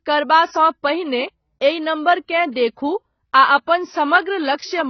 करबासँ पहिने, एहि नम्बरकेँ देखू, आ अपन समग्र लक्ष्य